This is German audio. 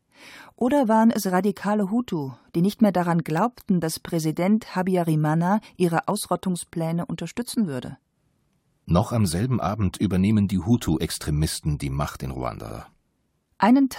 Oder waren es radikale Hutu, die nicht mehr daran glaubten, dass Präsident Habyarimana ihre Ausrottungspläne unterstützen würde? Noch am selben Abend übernehmen die Hutu-Extremisten die Macht in Ruanda. Einen